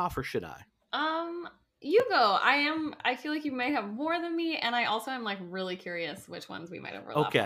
off or should I? Um you go. I am I feel like you may have more than me and I also am like really curious which ones we might overlap okay.